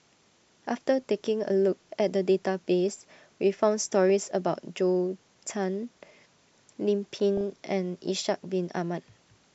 after taking a look at the database we found stories about Zhou Can Lim Pin and Ishak Bin Ahmad